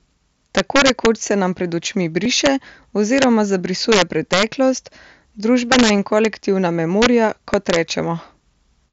Tako rekoč se nam pred očmi briše, oziroma zabrisuje preteklost, družbena in kolektivna memoria, kot rečemo.